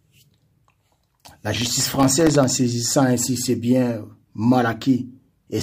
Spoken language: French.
La justice française en saisissant ainsi ses biens mal acquis, et